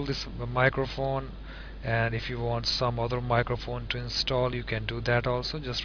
this microphone and if you want some other microphone to install you can do that also just